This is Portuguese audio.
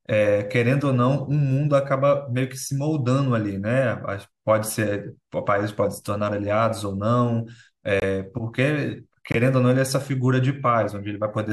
é, querendo ou não, um mundo acaba meio que se moldando ali, né? As- Pode ser, o país pode se tornar aliados ou não, é, porque, querendo ou não, ele é essa figura de paz, onde ele vai poder